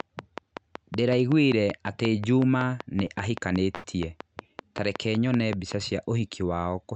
Ndĩraiguire atĩ Juma nĩ ahikanĩtie, ta reke nyone mbica cia ũhiki wao